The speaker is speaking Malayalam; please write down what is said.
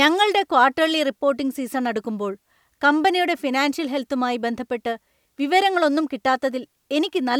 ഞങ്ങൾടെ ക്വർട്ടർലി റിപ്പോർട്ടിംഗ് സീസൺ അടുക്കുമ്പോൾ കമ്പനിയുടെ ഫിനാൻഷ്യൽ ഹെൽത്തുമായി ബന്ധപ്പെട്ട് വിവരങ്ങൾ ഒന്നും കിട്ടാത്തതിൽ എനിക്ക് നല്ല